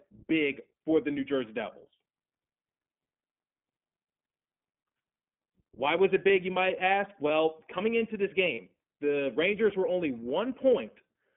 big for the New Jersey Devils. Why was it big, you might ask? Well, coming into this game, the Rangers were only one point